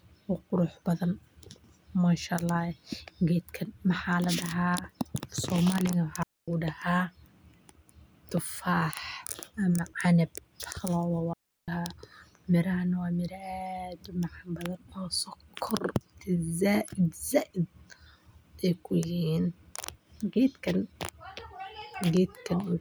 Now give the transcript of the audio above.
oo qurux badan, manshaalah eh gedkan waxa ladaha somali waxa lagudaha tufaah ama canab lawadabo waladaha, mirahan wa miraa aad umacan badan oo sokorta zaid zaid ay kuleyihin, geedkan